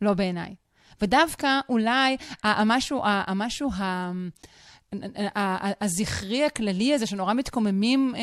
לא בעיניי. ודווקא אולי המשהו, המשהו המשהו הזכרי הכללי הזה, שנורא מתקוממים